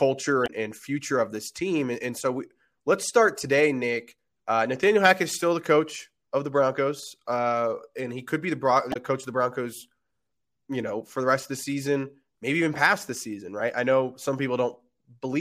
culture and future of this team. And, and so we let's start today, Nick. Uh, Nathaniel Hackett is still the coach of the Broncos, uh, and he could be the, coach of the Broncos, you know, for the rest of the season, maybe even past the season, right? I know some people don't believe